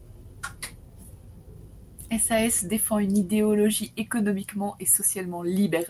SaS défend une idéologie économiquement et socialement libérale.